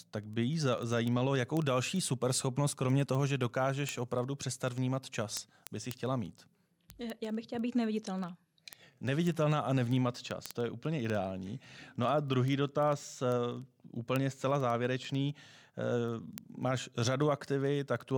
tak by jí zajímalo, jakou další superschopnost, kromě toho, že dokážeš opravdu přestat vnímat čas, by si chtěla mít. Já bych chtěla být neviditelná. Neviditelná a nevnímat čas, to je úplně ideální. No a druhý dotaz, eh, úplně zcela závěrečný. Eh, máš řadu aktivit,